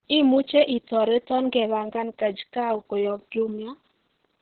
imuje itoreton kepangan kajkau kuyob jumia